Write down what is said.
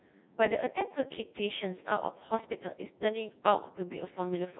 but the attempt to keep patients out of hospital is turning out to be a formula for